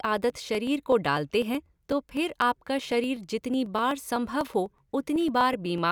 आदत शरीर को डालते हैं तो फिर आप का शरीर जितनी बार संभव हो उतनी बार बीमार